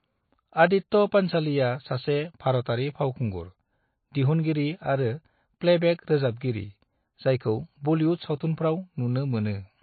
आदित्य पंचोलीआ सासे भारतारि फावखुंगुर, दिहुनगिरि आरो प्लेबेक रोजाबगिरि जायखौ बलिउद सावथुनफ्राव नुनो मोनो।